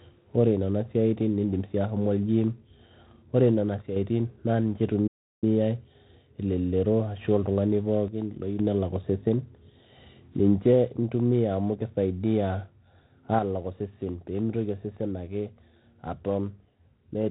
ore nena siatin nindim sii ahomo ol gym ore nena siaitin naa ninche itumiay elelero ashu oltung'ani pookin loyieu nelak osesen ninche intumia amu kisaidia aalak osesen peemitoki osesen ake aton meeta esiai